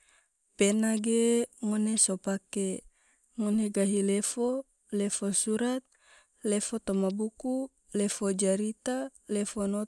pena ge ngone so pake, ngone gahi lefo, lefo surat, lefo toma buku, lefo jarita, lefo